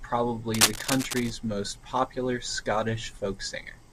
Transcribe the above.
probably the country's most popular Scottish folk singer.